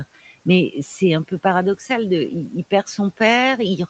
mais c'est un peu paradoxal. De, il, perd son père, il,